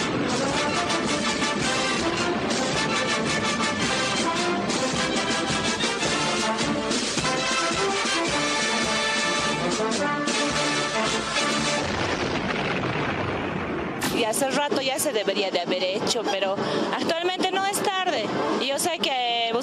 hace rato ya se debería de haber hecho, pero actualmente no es tarde. yo sé que eh,